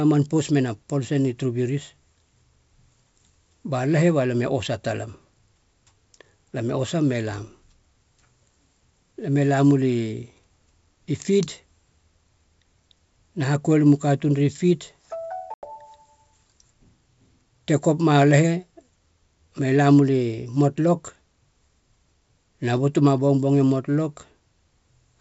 man pos mena polase nen turu biris, ba lahi ba lam e osa talam lam e osam me lam. Lam e la muli pitt, na hakolem u katuunri pit tekop ma lahe me la muli motlok na butuma bongbong i motlok